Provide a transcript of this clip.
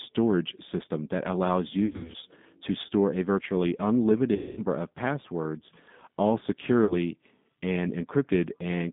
storage system that allows users to store a virtually unlimited number of passwords, all securely and encrypted and